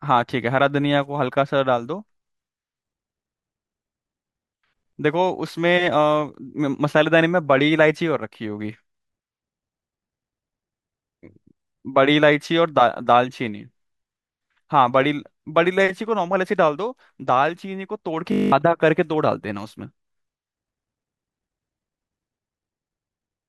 हाँ ठीक है हरा धनिया को हल्का सा डाल दो देखो उसमें अ, म- मसालेदानी में बड़ी इलायची और रखी होगी बड़ी इलायची और दा, दालचीनी हाँ बड़ी बड़ी इलायची को नॉर्मल ऐसे डाल दो दालचीनी को तोड़ के आधा करके दो डाल देना उसमें